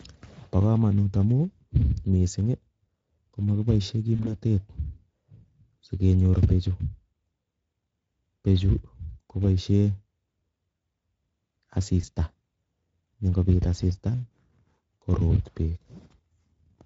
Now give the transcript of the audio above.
Bo komonut amu missing komakiboisie kimnatet sikenyor beechu. Beechu koboisie asista, ne ng'obit asista, korot beek